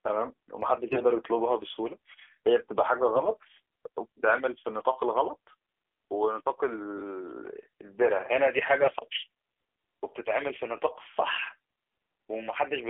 تمام ومحدش يقدر يطلبها بسهوله هي بتبقى حاجه غلط وبتتعمل في النطاق الغلط ونطاق ال- الدرع هنا دي حاجه صح وبتتعمل في النطاق الصح ومحدش